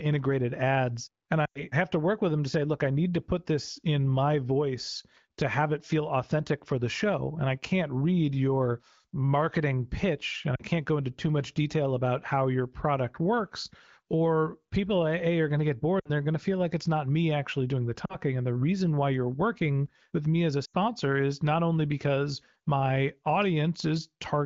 integrated ads and I have to work with them to say look I need to put this in my voice to have it feel authentic for the show. And I can't read your marketing pitch and can't go into too much detail about how your product works, or people A are going to get bored they're going to feel like it's not me actually doing the talking. And the reason why you're working with me as a sponsor is not only because my audience is